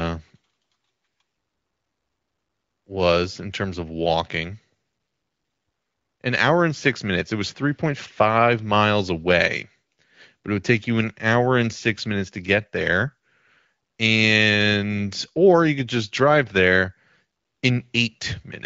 was in terms of walking an hour and six minutes. It was 3.5 miles away, but it would take you an hour and six minutes to get there. And, or you could just drive there in eight